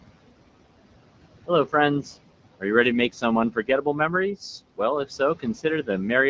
Hello, friends. Are you ready to make some unforgettable memories? Well, if so, consider the Marriott